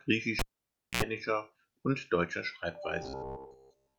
griechischer, lateinischer und deutscher Schreibweise.